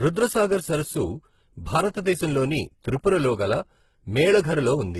రుద్రసాగర్ సరస్సు భారతదేశంలోని త్రిపురలో గల మేళఘర్ లో ఉంది.